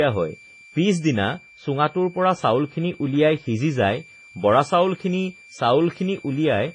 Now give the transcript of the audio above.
দিয়া হয় পিছদিনা চুঙাটোৰ পৰা চাউলখিনি উলিয়াই সিজি যায় বৰা চাউলখিনি চাউলখিনি উলিয়াই